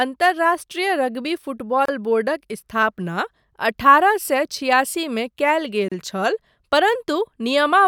अन्तराष्ट्रीय रग्बी फुटबॉल बोर्डक स्थापना अठारह सए छियासीमे कयल गेल छल परन्तु